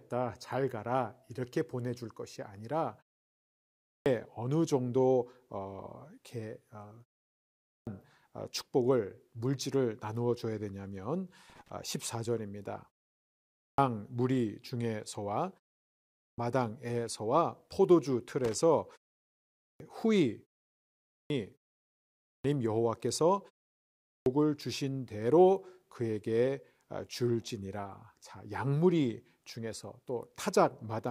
잘 가라, 이렇게 보내줄 것이 아니라 그에게 어느 정도, 어, 이렇게, 어, 아, 축복을 물질을 나누어 줘야 되냐면 14절입니다. 아, 내양 무리 중에서와 마당에서와 포도주 틀에서 후히 줄지니 곧 하나님 여호와께서 복을 주신 대로 그에게 아, 줄지니라. 자, 양무리 중에서 또 타작